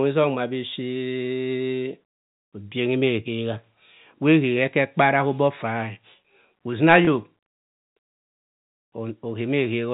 zon nwuma biphir obiengi me ekheha wa ekheha eke kpara ka obhe offa-e ozini ayok ohe me ekheha